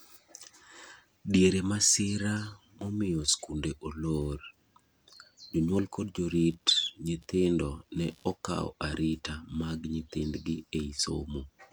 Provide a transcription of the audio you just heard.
diere masira momiyo skunde olor, jonyuol kod jorit nyuthindo ne okawo arita mag nyithind gi ei somo